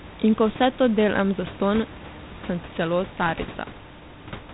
In ko vse to delam zastonj, sem celo carica.